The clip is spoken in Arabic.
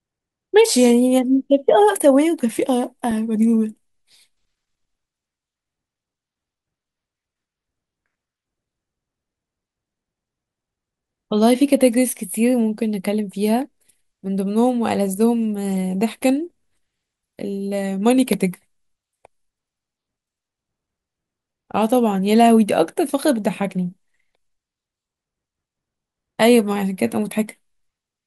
ماشي يعني يعني كان في اراء سويه وكان في اراء آه، مجنونه والله في كاتيجوريز كتير ممكن نتكلم فيها من ضمنهم والذهم آه، ضحكا الماني category. اه طبعا يا لهوي دي اكتر فقرة بتضحكني ايوه ما عشان كده تبقى مضحكة